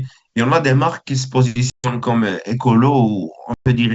il y en a des marques qui se positionnent comme euh, écolo ou on peut dire